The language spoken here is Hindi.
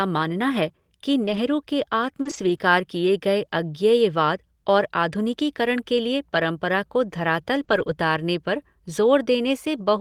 मानना है कि नेहरू के आत्म स्वीकार किए गए अज्ञेयवाद और आधुनिकीकरण के लिए परंपरा को धरातल पर उतारने पर ज़ोर देने से